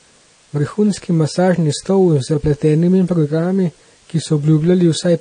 Vrhunski masažni stol z zapletenimi programi, ki so obljubljali vsaj